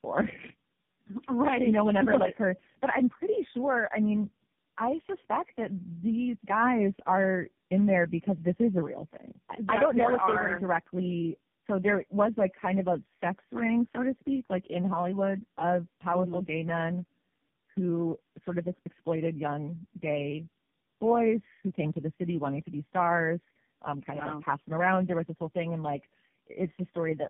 before. right. You know, whenever right. like her but I'm pretty sure, I mean, I suspect that these guys are in there because this is a real thing. I, I don't know if they were directly so there was like kind of a sex ring, so to speak, like in Hollywood of powerful mm-hmm. gay men who sort of ex- exploited young gay boys who came to the city wanting to be stars, um, kind wow. of like passed them around. There was this whole thing, and like it's the story that